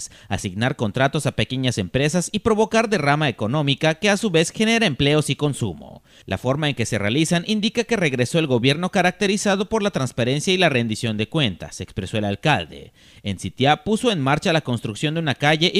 asignar contratos a pequeñas empresas y provocar derrama económica que a su vez genera empleos y consumo. La forma en que se realizan indica que regresó el gobierno caracterizado por la transparencia y la rendición de cuentas, expresó el alcalde. En Sitiá puso en marcha la construcción de una calle y